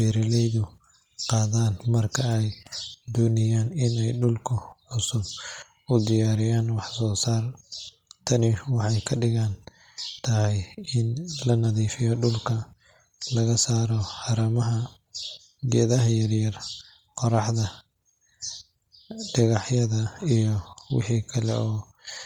beeraleydu qaadaan marka ay doonayaan in ay dhul cusub u diyaariyaan wax-soo-saar. Tani waxay ka dhigan tahay in la nadiifiyo dhulka, laga saaro haramaha, geedaha yaryar, qodxanta, dhagaxyada iyo wixii kale ee